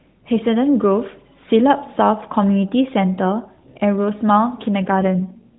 Hacienda Grove Siglap South Community Centre and Rosemount Kindergarten